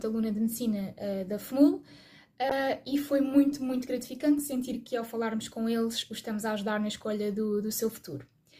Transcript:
aluna de medicina uh, da FMUL. Uh, ah, e foi muito, muito gratificante sentir que ao falarmos com eles os estamos a ajudar na escolha do, do seu futuro.